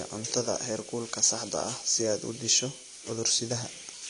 cuntada heerkulka saxda ah si aad u disho cudur-sidaha.